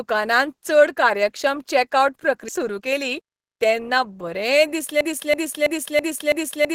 दुकानान चड कार्यक्षम चेकआउट प्रक्रिया सुरू केली तेन्ना बरें दिसलें भायर